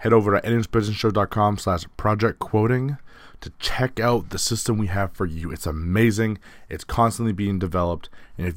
Head over to nhbusinessshow.com slash project quoting to check out the system we have for you. It's amazing. It's constantly being developed. And if